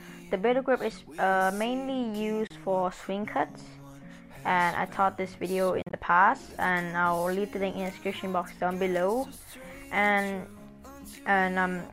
The Biddle grip is uh, mainly used for swing cuts, and I taught this video in the past, and I'll leave the link in the description box down below, and and um,